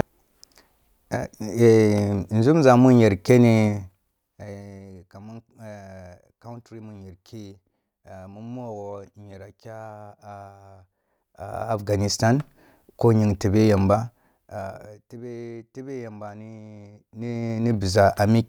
nzumza mu nyer kenni a kamar ce kontri mi nyer kye, e mu mogho nyera kya a a abganistan ko ying tebe yamba a tebe-tebe yamba nini biza a mi